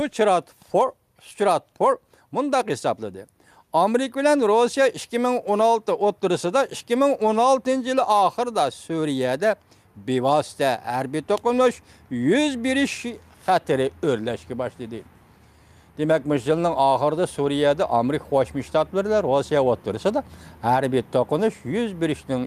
Suçrat for, Suçrat for mundaq hesabladı. Amerika ilə Rusiya 2016 otdurusunda 2016-cı il axırda Suriyədə bivasitə hərbi toqunmuş 101 şi xətiri örləşki başladı. Demək, mücəlinin axırda Suriyədə Amerika Xoşmuş Ştatlarlar Rusiya otdursa da hərbi toqunuş 101 işinin